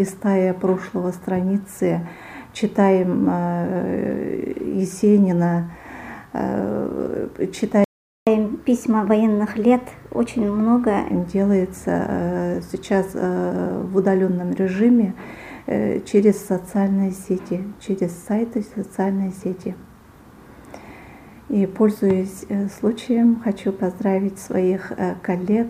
листая прошлого страницы, читаем э, Есенина, э, читаем письма военных лет. Очень много делается сейчас в удаленном режиме через социальные сети, через сайты социальные сети. И, пользуясь э, случаем, хочу поздравить своих э, коллег,